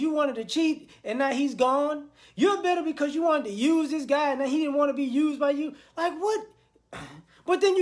you wanted to cheat and now he's gone. You're bitter because you wanted to use this guy and now he didn't want to be used by you. Like what? But then you